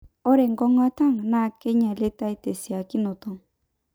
ore nkong'at ang naa keinyialitae tesiokinoto